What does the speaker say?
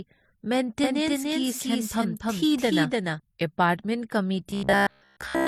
ꯃꯦꯟꯇꯅꯦꯟꯁꯒꯤ ꯁꯦꯟꯐꯝ ꯊꯤꯗꯅ ꯑꯦꯄꯥꯔꯠꯃꯦꯟꯠ ꯀꯝꯃꯤꯇꯤꯗ ꯈꯟꯅꯕ